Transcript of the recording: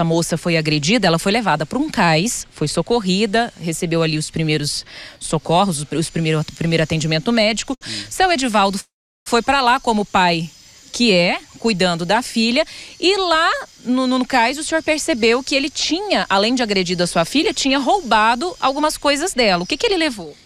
moça foi agredida, ela foi levada para um cais, foi socorrida, recebeu ali os primeiros socorros, os primeiro, primeiro atendimento médico. Seu Edivaldo foi para lá como pai que é, cuidando da filha. E lá no, no, no cais, o senhor percebeu que ele tinha, além de agredido a sua filha, tinha roubado algumas coisas dela. O que, que ele levou?